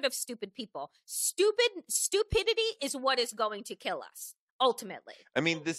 of stupid people. Stupid stupidity is what is going to kill us ultimately. I mean, this